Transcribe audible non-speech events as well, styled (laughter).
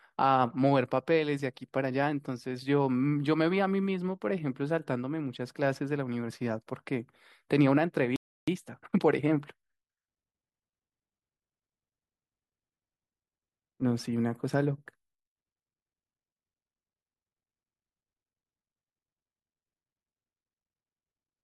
a mover papeles de aquí para allá, entonces yo, mm, yo me vi a mí mismo, por ejemplo, saltándome muchas clases de la universidad porque tenía una entrevista, (laughs) por ejemplo, no, sí, una cosa loca,